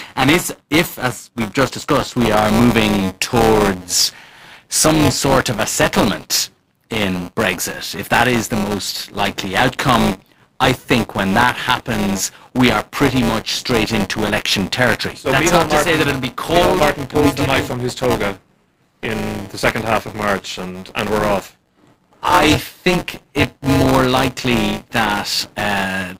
And is, if, as we've just discussed, we are moving towards some sort of a settlement in Brexit, if that is the most likely outcome, I think when that happens, we are pretty much straight into election territory. So That's not to Martin, say that it'll be called. Micheál Martin pulls the knife from his toga in the second half of March, and, and we're off. I think it more likely that uh,